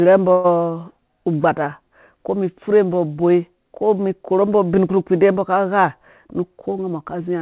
whirha mbɔ ugbata ko mi furhe mbɔ uboi ko mi korhe mbɔ dei ubin kpurkpii mbɔ kai gha nu ko nga mɔ ka zai